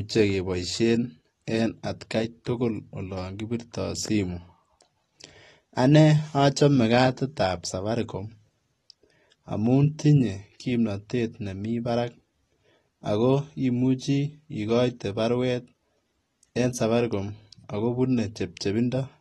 keboisien en atkaitugul olon kipirto simoit, ane ochome katitab Safaricom amun tinye kimnotet nemi barak ako imuchi ikoite baruet en Safaricom akobune chepchepindo